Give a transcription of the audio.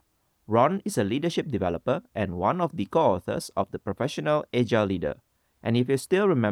Ron is a leadership developer and one of the co authors of The Professional Agile Leader, and if you still remember